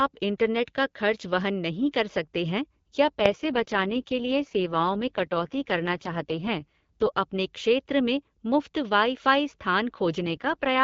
आप इंटरनेट का खर्च वहन नहीं कर सकते हैं या पैसे बचाने के लिए सेवाओं में कटौती करना चाहते हैं तो अपने क्षेत्र में मुफ्त वाई फ़ाई स्थान खोजने का प्रयास